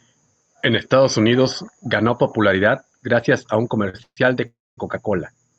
En Estados Unidos ganó popularidad gracias a un comercial de Coca-Cola.